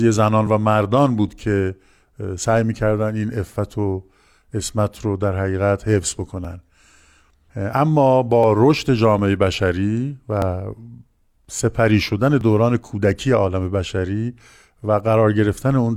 زنان و مردان بود که سعی میکردن این افت و اسمت رو در حقیقت حفظ بکنن اما با رشد جامعه بشری و سپری شدن دوران کودکی عالم بشری و قرار گرفتن اون